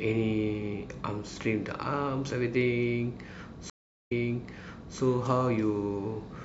eh arms train arms everything so how you